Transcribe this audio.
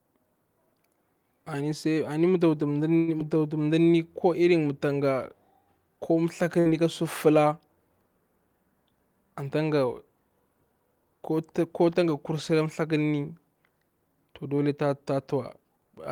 sai ani mata wuta ndarni, ko thaƙarni ka sur fila anta nga ko ta nga kursala thakarni, to dole ta ta tuwa,